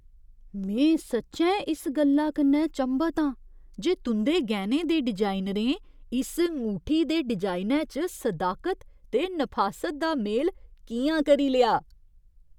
में सच्चैं इस गल्ला कन्नै चंभत आं जे तुं'दे गैह्‌नें दे डिजाइनरें इस ङूठी दे डिजाइनै च सदाकत ते नफासत दा मेल कि'यां करी लेआ ।